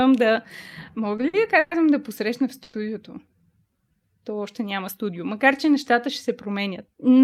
да... Мога ли да казвам да посрещна в студиото? то още няма студио. Макар, че нещата ще се променят.